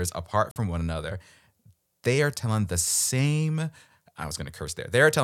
apart from one another they are telling the same i was going to curse there they are telling